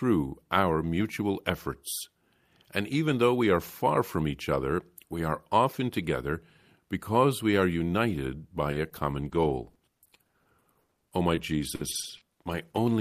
through our mutual efforts. And even though we are far from each other, we are often together because we are united by a common goal. O oh, my Jesus, my only